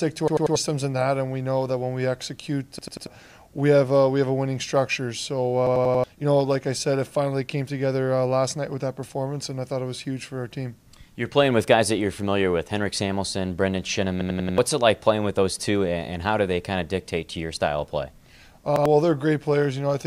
stick to our systems and that, and we know that when we execute, uh, we have a, uh, we have a winning structure. So uh, you know, like I said, it finally came together last night with that performance, and I thought it was huge for our team. You're playing with guys that you're familiar with, Henrik Samuelsson, Brendan Shinnimin. what's it like playing with those two, and how do they kind of dictate to your style of play? Uh, well, they're great players. You know, I think